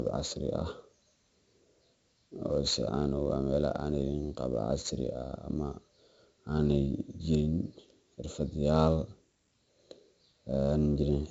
casri ah ama aanay jirin